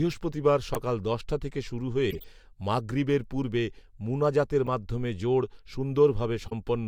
বৃহস্পতিবার সকাল দশটা থেকে শুরু হয়ে মাগরিবের পূর্বে মুনাজাতের মাধ্যমে জোড় সুন্দরভাবে সম্পন্ন